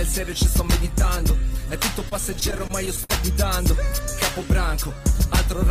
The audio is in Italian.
il serio ci sto meditando È tutto passeggero ma io sto guidando Capo branco, altro